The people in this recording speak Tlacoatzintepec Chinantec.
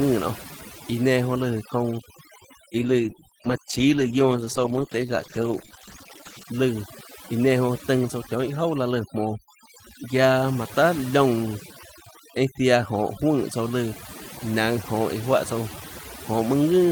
lùã manã chíâ lùã guionã tsùã tsouã mønã tøhê çaã çuhå lùã iã nenã jonã tønã tsouã tionhâ iâ jouà laã lùã jmonå guiaâ manã tahà liónã jeinhâ ziaã jonhå juønè tsouã lùã ðnaønå jonhå iã juáhã tsouã jonhå mønâ ðønà